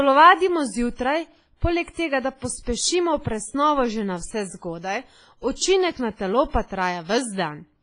telovadimo zjutraj, poleg tega pospešimo presnovo že navsezgodaj, učinek na telo pa traja ves dan.